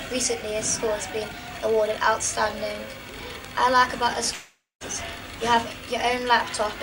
recently a school has been awarded outstanding. I like about a school is you have your own laptop